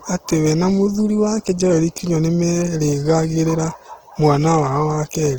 atĩ we na mũthuri wake Joel Kĩnyua nĩ merĩgagĩrĩra mwana wao wa kerĩ.